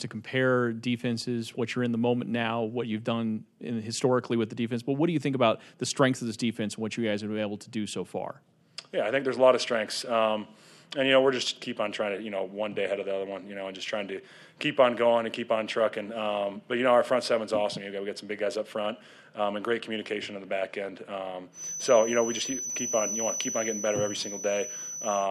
to compare defenses, what you're in the moment now, what you've done in, historically with the defense. But what do you think about the strength of this defense and what you guys have been able to do so far? Yeah, I think there's a lot of strengths. Um, and you know we're just keep on trying to you know one day ahead of the other one you know and just trying to keep on going and keep on trucking um, but you know our front seven's awesome you know we got some big guys up front um, and great communication on the back end um, so you know we just keep on you want to keep on getting better every single day um,